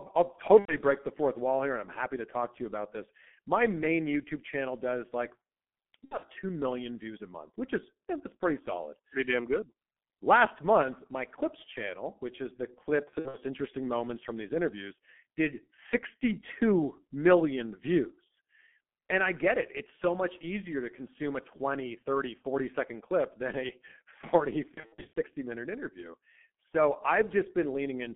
I'll totally break the fourth wall here and I'm happy to talk to you about this. My main YouTube channel does like about 2 million views a month, which is yeah, that's pretty solid. Pretty damn good. Last month, my clips channel, which is the clips and most interesting moments from these interviews, did 62 million views and i get it it's so much easier to consume a 20 30 40 second clip than a 40 50 60 minute interview so i've just been leaning into